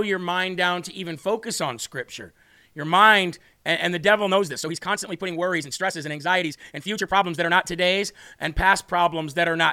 your mind down to even focus on scripture. Your mind, and, the devil knows this, so he's constantly putting worries and stresses and anxieties and future problems that are not today's and past problems that are not